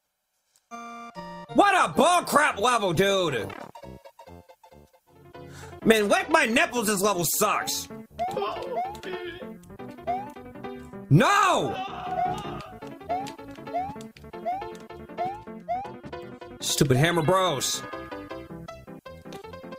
What a ball crap level, dude! Man, whack my nipples, this level sucks. No! Ah! Stupid hammer bros.